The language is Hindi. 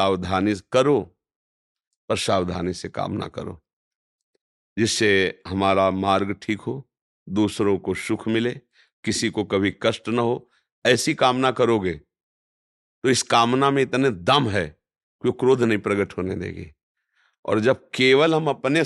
सावधानी करो पर सावधानी से काम ना करो जिससे हमारा मार्ग ठीक हो दूसरों को सुख मिले किसी को कभी कष्ट ना हो ऐसी कामना करोगे तो इस कामना में इतने दम है कि वो क्रोध नहीं प्रकट होने देगी और जब केवल हम अपने